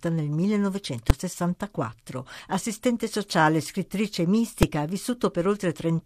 nel 1964. Assistente sociale, scrittrice mistica, ha vissuto per oltre 30